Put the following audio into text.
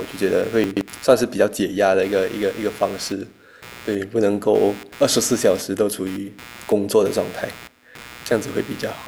就觉得会算是比较解压的一个一个一个方式。对，不能够二十四小时都处于工作的状态，这样子会比较好。